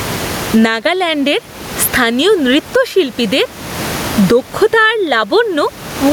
নাগাল্যাণ্ডের স্থানীয় নৃত্যশিল্পীদের দক্ষতা আর লাবণ্য